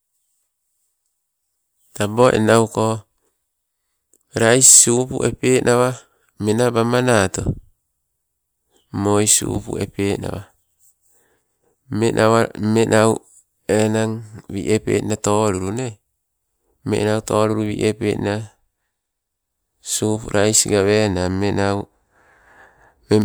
Tabo en nauko, rais supu epenawe menabamanato, moo ii supu epenawa. Memme nawa, mme nau enang wi epe nna enang tolulu nee, mme nau tolulu wii epenna, sup rais gawena. Mme nau, mmeng